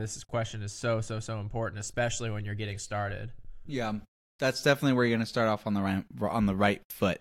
this question is so, so, so important, especially when you're getting started. Yeah, that's definitely where you're going to start off on the right, on the right foot.